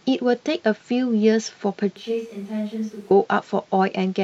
it will take a few years for purchase intentions to go up for oil and